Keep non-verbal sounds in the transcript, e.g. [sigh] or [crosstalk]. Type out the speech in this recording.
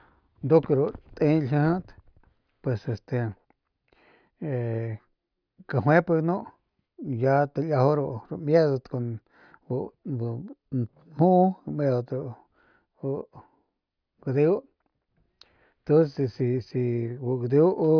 nduk ru te ljijit pues este [hesitation] jajuyp ganu ya talijaju ru ru miedat kun bu mjuu miedat de bu gadeu ntuns si si bu gadeu u